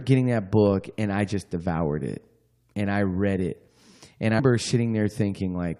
getting that book and I just devoured it and I read it. And I remember sitting there thinking like,